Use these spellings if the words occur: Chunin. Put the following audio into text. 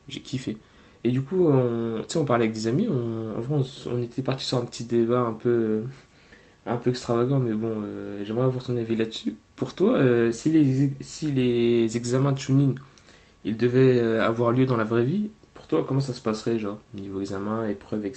j'ai kiffé. Et du coup, on, tu sais, on parlait avec des amis. On, en vrai, on, s- on était parti sur un petit débat un peu, euh, un peu extravagant, mais bon, euh, j'aimerais avoir ton avis là-dessus. Pour toi, euh, si les, si les examens de Chunin il devait euh, avoir lieu dans la vraie vie, pour toi, comment ça se passerait, genre, niveau examen, épreuve,